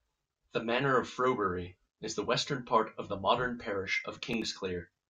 The manor of Frobury is the western part of the modern parish of Kingsclere.